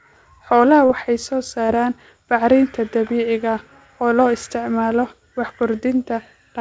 Xolaha waxay soo saaraan bacriinta dibiciiga oo loo isticmaalo wax kordinta